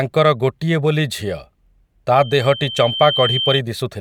ତାଙ୍କର ଗୋଟିଏ ବୋଲି ଝିଅ, ତା' ଦେହଟି ଚମ୍ପାକଢ଼ି ପରି ଦିଶୁଥିଲା